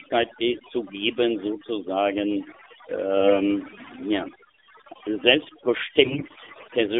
zu geben, sozusagen, ähm, ja, selbstbestimmt,